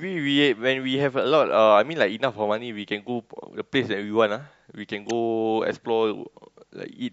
we when we have a lot of I mean enough of money we can go the place that we want ah we can go explore like eat